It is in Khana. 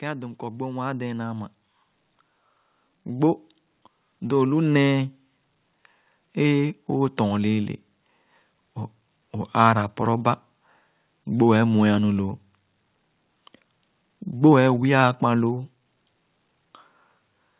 Ke-adõõ mkɔ gbó wãn dèn naa ma. Gbó, lo olu nèè é õõtɔn lẽẽlè, o ããra pɔrɔ ba, gbó ẽẽ mue-anu lõõ, gbó ẽẽ wya-a kpãn lòò,